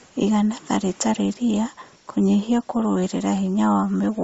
Iga natharĩ ĩtarĩ ria kũnyihia kũrũĩrĩra hinya wa mũgũnda